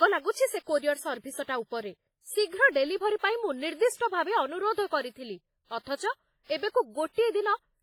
ଲାଗୁଛି ସେ କୋରିୟର ସର୍ଭିସଟା ଉପରେ। ଶୀଘ୍ର ଡେଲିଭରି ପାଇଁ ମୁଁ ନିର୍ଦ୍ଦିଷ୍ଟ ଭାବେ ଅନୁରୋଧ କରିଥିଲି, ଅଥଚ ଏବେକୁ ଗୋଟିଏ ଦିନ